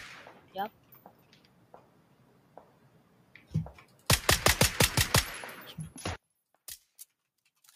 얍.